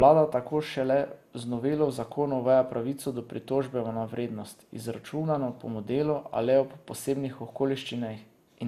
Vlada tako šele z novelo v zakon uvaja pravico do pritožbe na vrednost, izračunano po modelu, a le ob posebnih okoliščinah